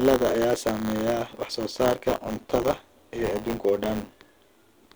cimilada ayaa saameeya wax soo saarka cuntada ee adduunka oo dhan.